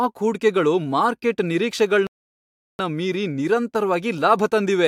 ಹೂಡ್ಕೆಗಳು market ನಿರೀಕ್ಷೆಗಳ್ನ ಮೀರಿ ನಿರಂತರ್ವಾಗಿ ಲಾಭ ತಂದಿವೆ.